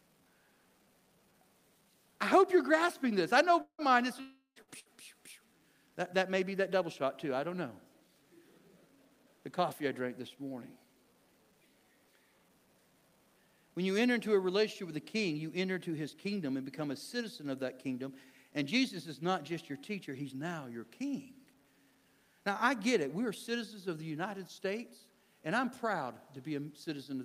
I hope you're grasping this. I know mind is pew, that, that may be that double shot, too. I don't know. The coffee I drank this morning. When you enter into a relationship with the king, you enter into his kingdom and become a citizen of that kingdom. And Jesus is not just your teacher, he's now your king. Now, I get it. We are citizens of the United States, and I'm proud to be a citizen of